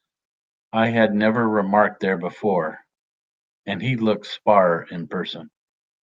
I had never remarked there before; and he looked sparer in person.